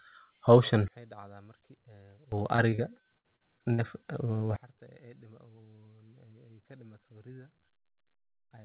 Howshan maxey dacda marki u ariga nef kadimato waxarta rida aya